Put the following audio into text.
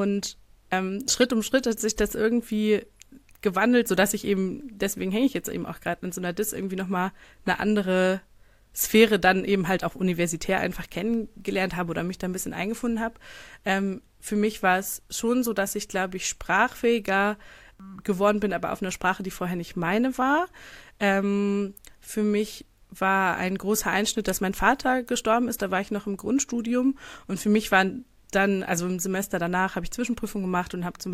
und ähm, Schritt um Schritt hat sich das irgendwie gewandelt, sodass ich eben, deswegen hänge ich jetzt eben auch gerade in so einer Dis irgendwie nochmal eine andere Sphäre dann eben halt auch universitär einfach kennengelernt habe oder mich da ein bisschen eingefunden habe. Ähm, für mich war es schon so, dass ich, glaube ich, sprachfähiger geworden bin, aber auf einer Sprache, die vorher nicht meine war. Ähm, für mich war ein großer Einschnitt, dass mein Vater gestorben ist. Da war ich noch im Grundstudium und für mich waren dann, also im Semester danach, habe ich Zwischenprüfungen gemacht und habe zum